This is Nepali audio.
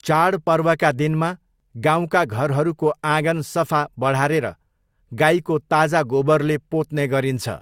चाडपर्वका दिनमा गाउँका घरहरूको आँगन सफा बढारेर, गाइको ताजा गोबरले पोत्ने गरिन्छ।